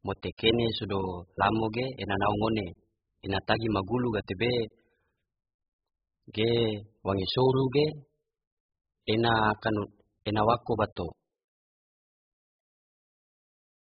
mote kene sodo lamo ge ena nao ngona, ena tagi ma gulu gatebe ge wange soru ge ena akan wako bato